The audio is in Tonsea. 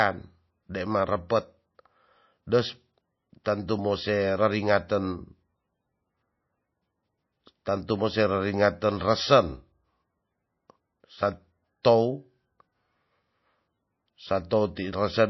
demarepet des tentu mo se reringaten twntu mo se reringaten resen. setouw setouw ti resen